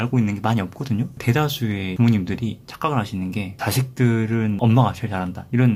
알고 있는 게 많이 없거든요. 대다수의 부모님들이 착각을 하시는 게, 자식들은 엄마가 제일 잘한다. 이런